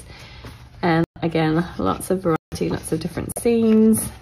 and again lots of variety lots of different scenes